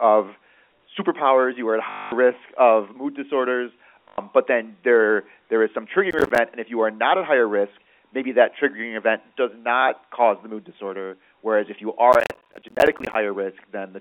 of superpowers, you are at higher risk of mood disorders, um, but then there, there is some triggering event, and if you are not at higher risk, maybe that triggering event does not cause the mood disorder, whereas if you are at a genetically higher risk, then the